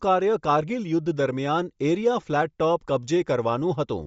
કાર્ય કારગિલ યુદ્ધ દરમિયાન એરિયા ફ્લેટ ટોપ કબ્જે કરવાનું હતું.